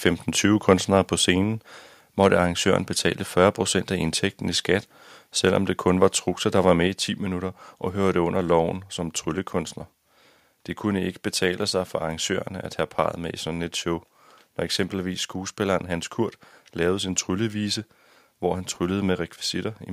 med 15-20 kunstnere på scenen, måtte arrangøren betale 40% af indtægten i skat, selvom det kun var trukser, der var med i 10 minutter og hørte under loven som tryllekunstner. Det kunne ikke betale sig for arrangørerne at have parret med i sådan et show, når eksempelvis skuespilleren Hans Kurt lavede sin tryllevise, hvor han tryllede med rekvisitter,